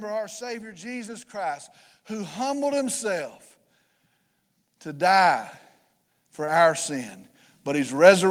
our Savior Jesus Christ, who humbled Himself to die for our sin, but He's resurrected